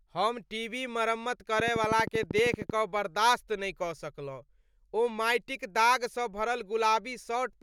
हम टीवी मरम्मत करयवलाकेँ देखि कऽ बर्दाश्त नहि कऽ सकलहुँ। ओ माटि क दाग सँ भरल गुलाबी शर्ट